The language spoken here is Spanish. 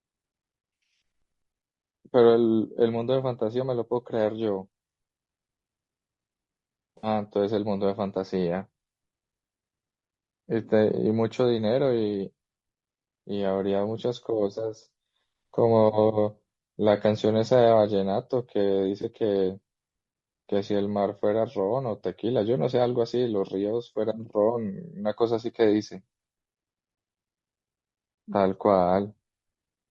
pero el, el mundo de fantasía me lo puedo crear yo. Ah, entonces el mundo de fantasía. Y, te- y mucho dinero y, y habría muchas cosas. Como la canción esa de Vallenato que dice que, que si el mar fuera ron o tequila, yo no sé, algo así, los ríos fueran ron, una cosa así que dice, tal cual.